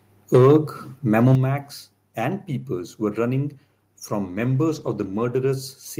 Erg, Mammomax, and Peepers were running from members of the murderous